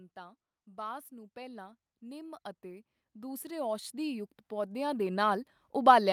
ਤਾਂ ਬਾਂਸ ਨੂੰ ਪਹਿਲਾਂ ਨਿਮ ਅਤੇ ਦੂਸਰੇ ਔਸ਼ਧੀ ਯੁਕਤ ਪੌਦਿਆਂ ਦੇ ਨਾਲ ਉਬਾਲਿਆ